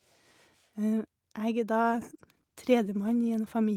Jeg er da tredjemann i en familie